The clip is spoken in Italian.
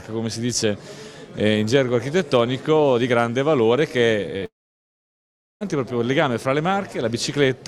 come si dice eh, in gergo architettonico di grande valore che quanti proprio il legame fra le marche, la bicicletta